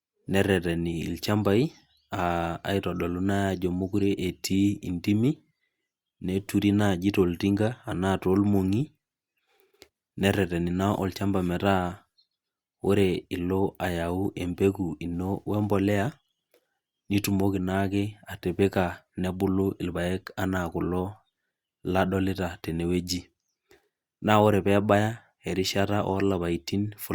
nerrerreni ilchambai, aitodolu nai ajo mekure etii intimi, neturi naji toltinka, anaa tolmong'i, nerrerreni naa olchamba metaa ore ilo ayau empeku ino wempolea, nitumoki naake atipika nebulu irpaek enaa kulo ladolita tenewueji. Na ore pebaya erishata olapaitin